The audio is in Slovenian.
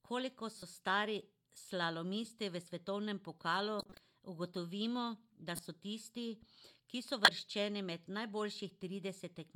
koliko so stari slalomisti v svetovnem pokalu, ugotovimo, da so tisti, ki so uvrščeni med najboljših trideset